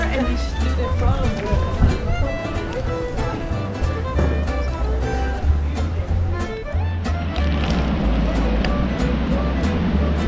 and he